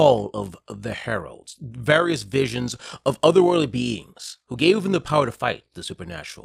of the heralds, various visions of otherworldly beings who gave them the power to fight the supernatural,